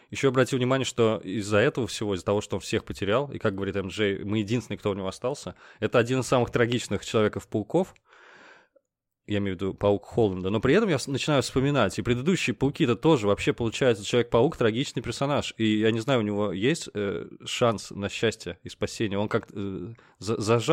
Еще обратил внимание, что из-за этого всего, из-за того, что он всех потерял, и, как говорит МДЖ, мы единственный, кто у него остался, это один из самых трагичных Человеков-пауков, я имею в виду паук Холланда, но при этом я начинаю вспоминать, и предыдущие пауки это тоже вообще получается Человек-паук трагичный персонаж, и я не знаю, у него есть э, шанс на счастье и спасение, он как э, зажат,